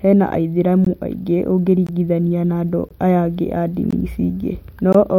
hena aithĩramu aingĩ ũngĩringithania na aya angĩ a ndini ici ingĩ, no